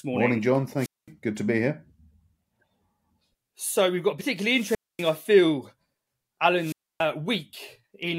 morning. Morning, John. Thank Good to be here. So we've got particularly feel, Alan, uh, week in,